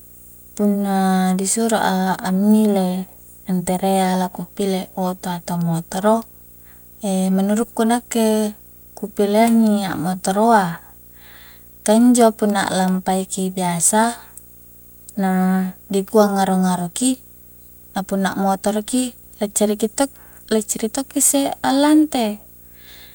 Punna di suro a ammile ntere a la ku pile oto atauka motoro menurukku nakke ku pileang i a'motoro a ka injo punna a'lampai ki biasa na dikua ngaro-ngaroki na puna a'motoro ki lacciri to'ki isse allante